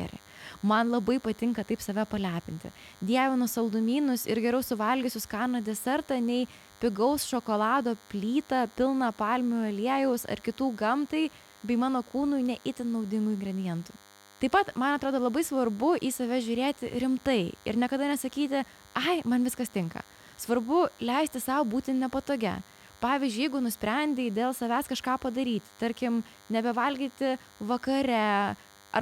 Man labai patinka taip save palepinti. Dievinu saldumynus ir geriau suvalgysiu skaną desertą nei pigaus šokolado plytą pilną palmių aliejaus ar kitų gamtai bei mano kūnui neįtin naudingų ingredientų. Taip pat, man atrodo, labai svarbu į save žiūrėti rimtai ir niekada nesakyti, ai, man viskas tinka. Svarbu leisti savo būti nepatogia. Pavyzdžiui, jeigu nusprendai dėl savęs kažką padaryti, tarkim, nebevalgyti vakare